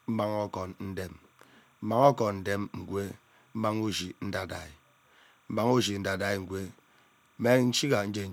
mmang oghoon nren mmanghi oghoon nrem nghee mmang ushi ndaidaid mmang ushi udaidai ngwee mme nshigha nghe